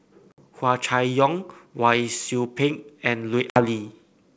Hua Chai Yong Wang Sui Pick and Lut Ali